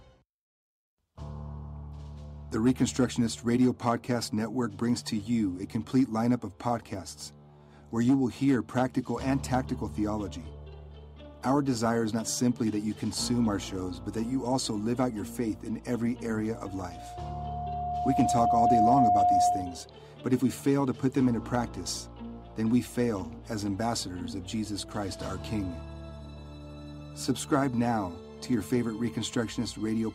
The Reconstructionist Radio Podcast Network brings to you a complete lineup of podcasts where you will hear practical and tactical theology. Our desire is not simply that you consume our shows, but that you also live out your faith in every area of life. We can talk all day long about these things, but if we fail to put them into practice, then we fail as ambassadors of Jesus Christ our King. Subscribe now to your favorite Reconstructionist Radio